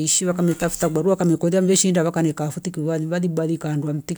waka metafuta barua wakamekolia leshinda wakani kavo tiki uvali vali vali bali kandwa mtiki